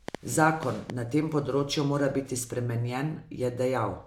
Zakon na tem področju mora biti spremenjen, je dejal.